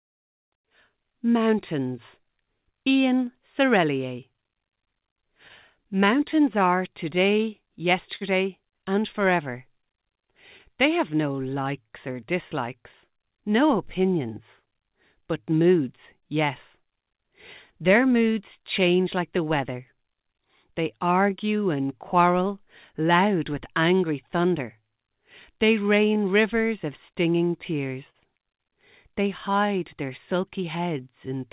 Mountains. Ian Serraillier. Mountains are today, yesterday, and forever. They have no likes or dislikes, no opinions, but moods, yes. Their moods change like the weather. They argue and quarrel, loud with angry thunder. They rain rivers of stinging tears. They hide their sulky heads in